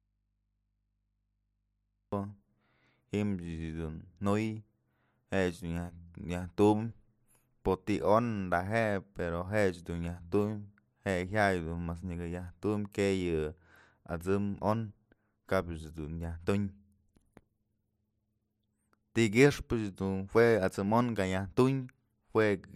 ji'im ëch dun juy jech dun nyajtum poti'i on da je'e pero jech dun nyajtum je'e jaya'ay dun myas nëkë yaj tumbyë que yë at'sëm on kap ëch dun nyaj tunë ti'i kyëxpëch dun jue at'sëm on ka yaj tunë juek